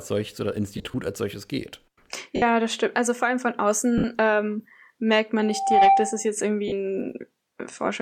als solches oder Institut als solches geht. Ja, das stimmt. Also vor allem von außen ähm, merkt man nicht direkt, dass es jetzt irgendwie ein